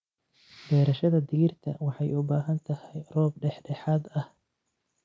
Beerashada digirta waxay u baahan tahay roob dhexdhexaad ah.